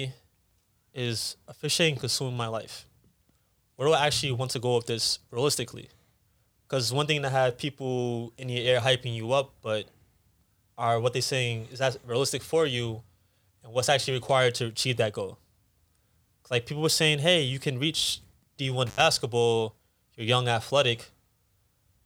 is officiating consuming my life? Where do I actually want to go with this realistically? Because one thing to have people in your air hyping you up, but are what they're saying, is that realistic for you? And what's actually required to achieve that goal? like people were saying, hey, you can reach D1 basketball, you're young, athletic.